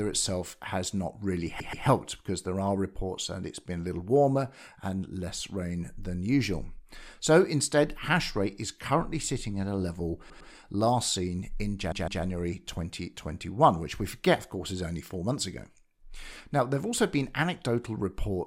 itself has not really helped because there are reports that it's been a little warmer and less rain than usual. So instead, hash rate is currently sitting at a level last seen in January 2021, which we forget, of course, is only four months ago. Now, there have also been anecdotal reports